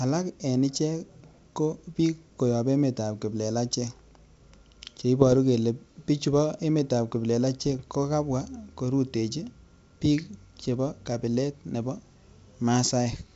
alak en ichek ko bik koyop emet ab kiplelechek cheiboru kele bichu bo emet ab kipleleche kokabwa korutechi bik chebo kabile nebo masaek.